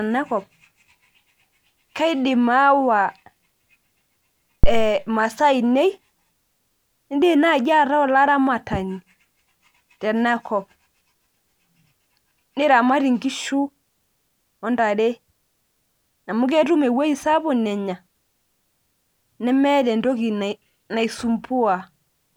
tenakop, kaidim aawa masaa ainei, idim nai ataa olaramatani, tenakop. Niramat inkishu ontare. Amu ketum ewoi sapuk nenya, nemeeta entoki naisumbua.